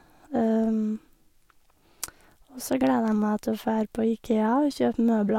Og så gleder jeg meg til å fær på IKEA og kjøpe møbler.